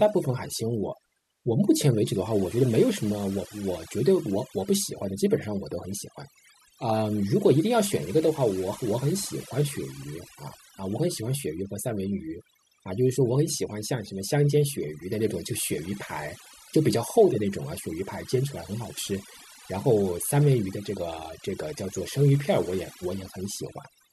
大部分海鲜我，我目前为止的话，我觉得没有什么我我觉得我我不喜欢的，基本上我都很喜欢。嗯，如果一定要选一个的话，我我很喜欢鳕鱼啊啊，我很喜欢鳕鱼和三文鱼啊，就是说我很喜欢像什么香煎鳕鱼的那种，就鳕鱼排，就比较厚的那种啊，鳕鱼排煎出来很好吃。然后三文鱼的这个这个叫做生鱼片儿，我也我也很喜欢。